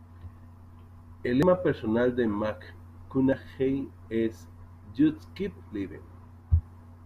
El lema personal de McConaughey es "Just Keep Living".